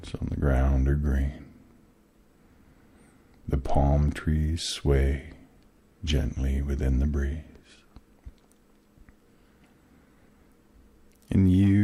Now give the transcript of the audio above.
on the ground are green. The palm trees sway gently within the breeze. And